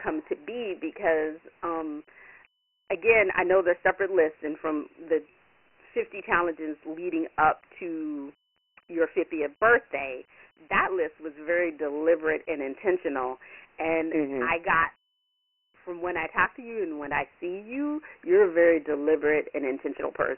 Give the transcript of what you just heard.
come to be? Because um again, I know they're separate lists, and from the 50 challenges leading up to your 50th birthday, that list was very deliberate and intentional. And mm-hmm. I got from when I talk to you and when I see you, you're a very deliberate and intentional pers-